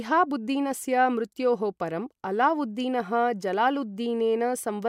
शिहाबुद्दीनस्य मृत्योः परम्, अलावुद्दीनः जलालुद्दीनेन